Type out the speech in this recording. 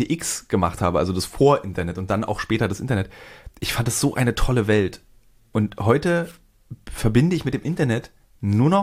BTX gemacht habe, also das Vor-Internet und dann auch später das Internet, ich fand das so eine tolle Welt. Und heute verbinde ich mit dem Internet nur